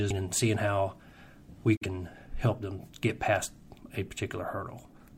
and seeing how we can help them get past a particular hurdle.